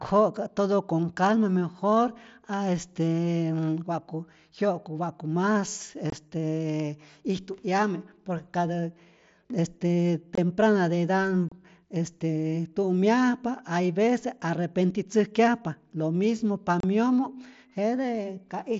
jo'ka, todo con calma, mejor a este wa'ku jyo'ku, wa'ku mas este ijtu 'yame, por que katä este temprana de eda este tu'myajpa hay vece arrepentitzäjkyajpa, lo mismo pamyomo' jete ka